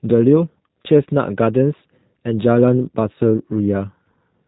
the Leo Chestnut Gardens and Jalan Pasir Ria